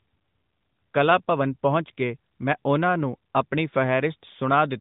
ਕਲਾ-ਭਵਨ ਪਹੁੰਚ ਕੇ ਮੈਂ ਉਹਨਾਂ ਨੂੰ ਆਪਣੀ ਫਹਿਰਿਸਤ ਸੁਣਾ